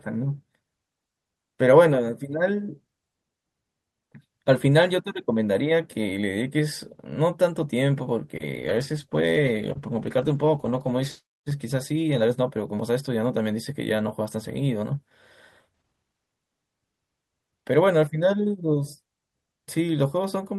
¿no? Pero bueno, al final Al final yo te recomendaría que le dediques no tanto tiempo porque a veces puede complicarte un poco, ¿no? Como dices, quizás sí, a la vez no, pero como estás estudiando también dices que ya no juegas tan seguido, ¿no? Pero bueno, al final los, sí, los juegos son como